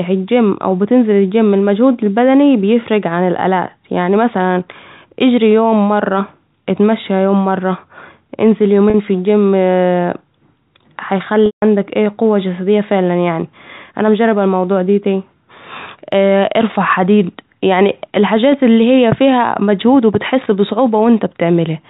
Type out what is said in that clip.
الجيم أو بتنزل الجيم المجهود البدني بيفرق عن الالات يعني مثلاً اجري يوم مره... اتمشي يوم مره و انزل يومين في الجيم هيخلي عندك قوة جسديه فعلا يعني أنا مجربه الموضوع ديتي ، ارفع حديد ،يعني الحاجات الي هي فيها مجهود و بتحس بصعوبة وأنت بتعملها